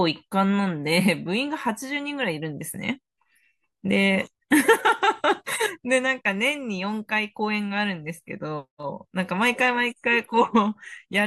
一貫なんで、部員が80人ぐらいいるんですね。で、で、なんか年に4回公演があるんですけど、なんか毎回毎回こう、や